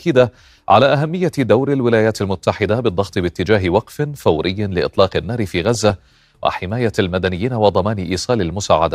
التاكيد على اهميه دور الولايات المتحده بالضغط باتجاه وقف فوري لاطلاق النار في غزه وحمايه المدنيين وضمان ايصال المساعدات.